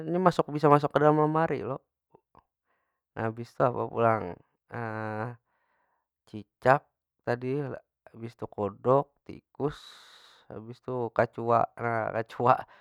inya masuk bisa masuk ke dalam lemari lo. Nah abis tu apa pulang? cicak tadi, habis tu kodok, tikus, habis tu kacuak. Nah kacuak.